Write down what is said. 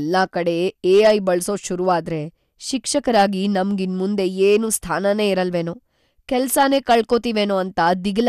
‌ಎಲ್ಲ ಕಡೆ ಎ.ಐ. ಬಳ್ಸೋದ್‌ ಶುರುವಾದ್ರೆ ಶಿಕ್ಷಕರಾಗಿ ನಮ್ಗ್‌ ಇನ್ಮುಂದೆ ಏನೂ ಸ್ಥಾನನೇ ಇರಲ್ವೇನೋ, ಕೆಲ್ಸನೇ ಕಳ್ಕೊತಿವೇನೋ ಅಂತ